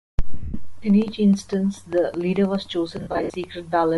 In each instance, the leader was chosen by secret-ballot